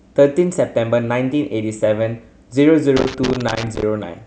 thirteen September nineteen eighty seven zero zero two nine zero nine